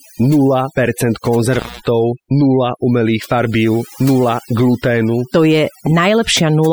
0% konzervantov, 0 umelých farbív, 0 gluténu. To je najlepšia nula,